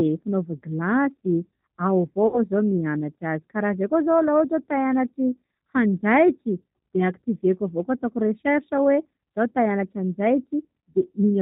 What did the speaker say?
fanaova glasy, ao avao zaho no mianatsy azy; karaha zay koa zô laha iha laha ta hianatsy hanjaitsy, de activeko avao koa, ataoko recherche hoe zah ta hianatsy hanjaitsy, de igny